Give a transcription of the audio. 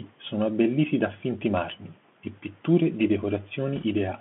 sono abbelliti da finti marmi, e pitture di decorazioni ideali.